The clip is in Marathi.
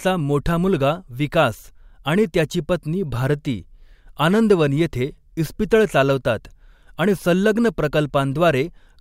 मोठा मुलगा विकास आणि त्याची पत्नी भारती आनंदवन येथे इस्पितळ चालवतात आणि संलग्न प्रकल्पांद्वारे